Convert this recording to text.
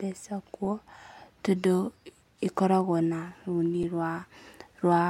mbeca kuo, tondũ ĩkoragwo na rũni